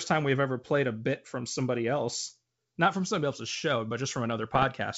time we've ever played a bit from somebody else, not from somebody else's show, but just from another podcaster